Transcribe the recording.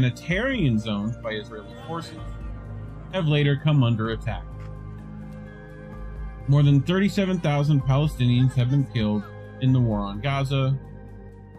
humanitarian zones by Israeli forces have later come under attack. More than 37,000 Palestinians have been killed in the war on Gaza.